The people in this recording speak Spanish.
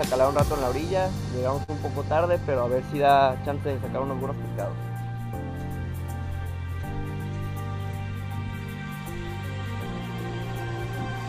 a calar un rato en la orilla, llegamos un poco tarde, pero a ver si da chance de sacar unos buenos pescados.